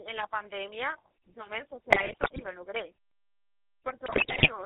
en la pandemia yo me enfoqué a eso y lo logré. Porque ahorita te digo, o